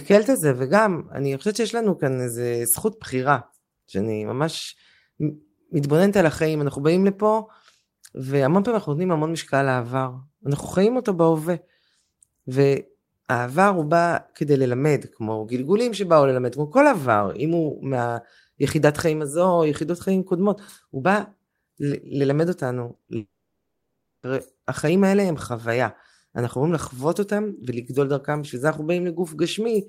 מסתכלת על זה, וגם, אני חושבת שיש לנו כאן איזה זכות בחירה, שאני ממש מתבוננת על החיים. אנחנו באים לפה, והמון פעמים אנחנו נותנים המון משקל לעבר. אנחנו חיים אותו בהווה. והעבר הוא בא כדי ללמד, כמו גלגולים שבאו ללמד, כמו כל עבר. אם הוא מה... יחידת חיים הזו, או יחידות חיים קודמות, הוא בא ל- ללמד אותנו, הרי החיים האלה הם חוויה, אנחנו אמורים לחוות אותם ולגדול דרכם, בשביל זה אנחנו באים לגוף גשמי,